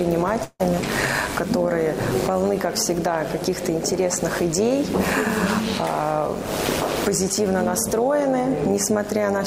которые полны, как всегда, каких-то интересных идей, а, позитивно настроены, несмотря на